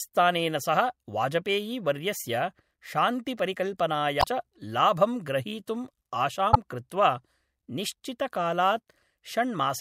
पाकिस्तानेन सह वाजपेयीवर्यस्य शान्तिपरिकल्पनायाः च लाभं ग्रहीतुम् आशां कृत्वा, निश्चितकालात् षण्मासेभ्यः